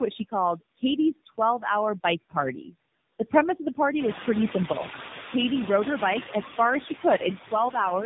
what she called Katie's 12 hour bike party. The premise of the party was pretty simple. Katie rode her bike as far as she could in 12 hours